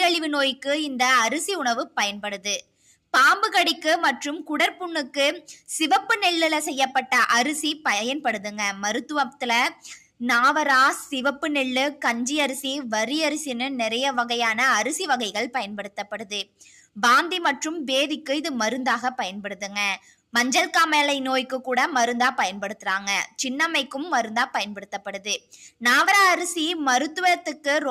நீரழிவு நோய்க்கு இந்த அரிசி உணவு பயன்படுது பாம்பு கடிக்கு மற்றும் குடற்புண்ணுக்கு சிவப்பு நெல்லில் செய்யப்பட்ட அரிசி பயன்படுதுங்க மருத்துவத்தில் நாவரா சிவப்பு நெல் கஞ்சி அரிசி வரி அரிசின்னு நிறைய வகையான அரிசி வகைகள் பயன்படுத்தப்படுது பாந்தி மற்றும் பேதிக்கு இது மருந்தாக பயன்படுதுங்க மஞ்சள் மேலை நோய்க்கு கூட மருந்தாக பயன்படுத்துகிறாங்க சின்னம்மைக்கும் மருந்தாக பயன்படுத்தப்படுது நாவர அரிசி மருத்துவத்துக்கு